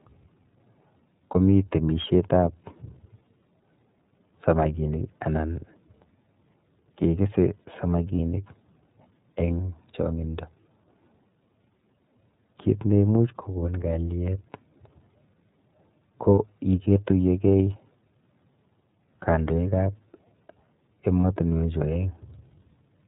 komii temishet ap samakinik anan kekese samakinik eng chong'indo kiit neimuch kokon kaliet ko iketuyogei kandoik ap emotunwechu oeng.